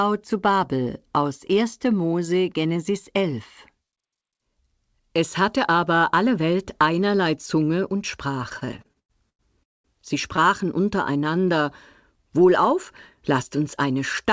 zu Babel aus 1. Mose Genesis 11. Es hatte aber alle Welt einerlei Zunge und Sprache. Sie sprachen untereinander Wohlauf, lasst uns eine Stadt